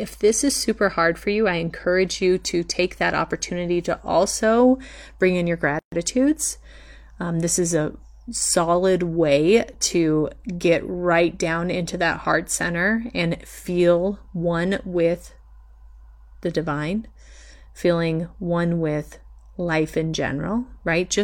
if this is super hard for you, I encourage you to take that opportunity to also bring in your gratitudes. Um, this is a solid way to get right down into that heart center and feel one with the divine, feeling one with life in general, right? Just